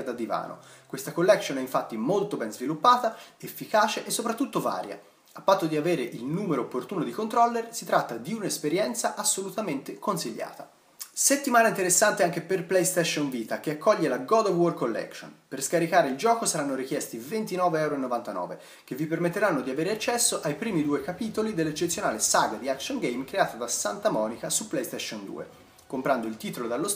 da divano. Questa collection è infatti molto ben sviluppata, efficace e soprattutto varia a patto di avere il numero opportuno di controller, si tratta di un'esperienza assolutamente consigliata. Settimana interessante anche per PlayStation Vita, che accoglie la God of War Collection. Per scaricare il gioco saranno richiesti 29,99€, che vi permetteranno di avere accesso ai primi due capitoli dell'eccezionale saga di action game creata da Santa Monica su PlayStation 2. Comprando il titolo dallo